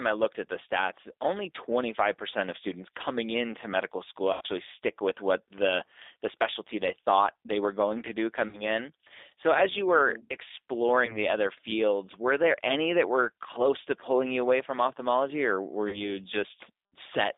I looked at the stats, only 25% of students coming into medical school actually stick with what the the specialty they thought they were going to do coming in. So as you were mm-hmm. exploring the other fields, were there any that were close to pulling you away from ophthalmology or were you just set